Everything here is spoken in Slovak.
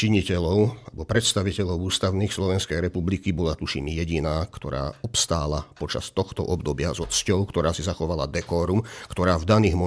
činiteľov alebo predstaviteľov ústavných Slovenskej republiky bola tuším jediná, ktorá obstála počas tohto obdobia s odsťou, ktorá si zachovala dekórum, ktorá v daných